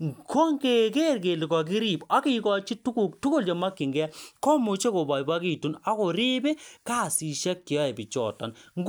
ko nge ker kele kakirib akikochi tuguk tugul chemokyinkee komuche koboiboikitun akoribi kasishek cheyoe bichoto